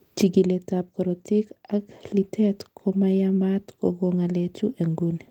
Chikiletab korotik ak lilet komayamat koko ng'alechu en nguni.